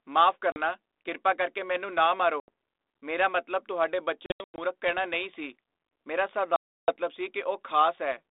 ਮਾਫ਼ ਕਰਨਾ, ਕਿਰਪਾ ਕਰਕੇ ਮੈਨੂੰ ਨਾ ਮਾਰੋ। ਮੇਰਾ ਮਤਲਬ ਤੁਹਾਡੇ ਬੱਚੇ ਨੂੰ ਮੂਰਖ ਕਹਿਣਾ ਨਹੀਂ ਸੀ। ਮੇਰਾ ਸਧਾਰਨ ਮਤਲਬ ਸੀ ਕਿ ਉਹ ਖਾਸ ਹੈ।